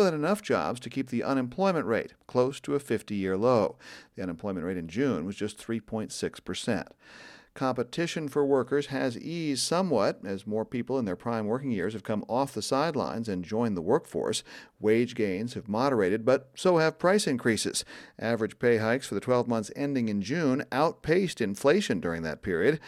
than enough jobs to keep the unemployment rate close to a 50 year low. The unemployment rate in June was just 3.6 percent competition for workers has eased somewhat as more people in their prime working years have come off the sidelines and joined the workforce. Wage gains have moderated, but so have price increases. Average pay hikes for the 12 months ending in June outpaced inflation during that period,